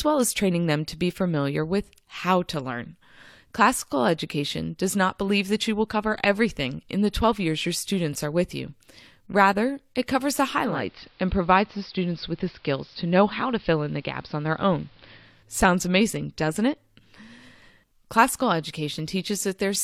well as training them to be familiar with how to learn. Classical education does not believe that you will cover everything in the 12 years your students are with you. Rather, it covers the highlights and provides the students with the skills to know how to fill in the gaps on their own. Sounds amazing, doesn't it? Classical education teaches that there's